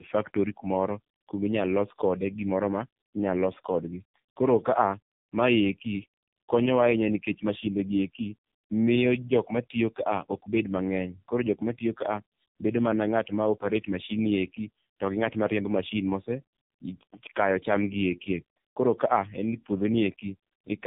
faktori kumoro kuminyal los kode gimoro ma inya los kodgi. Koro ka a, mae eki, konyowa ahinya nikech mashinde gi eki miyo jok matiyo ka a ok bed mang'eny. Koro jokma tiyo ka a, bedo mana ng'at ma operate mashin ni eki togi ng'at ma riembo mashin mose kayo cham gi eki. Koro ka a en ni puodho nieki ikaye